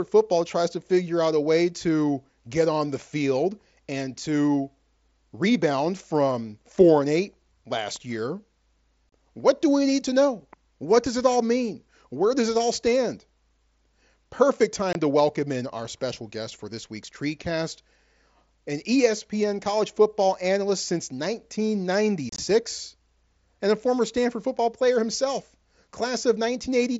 football tries to figure out a way to get on the field and to rebound from four and eight last year. What do we need to know? What does it all mean? Where does it all stand? Perfect time to welcome in our special guest for this week's TreeCast, an ESPN college football analyst since 1996 and a former Stanford football player himself, class of 1982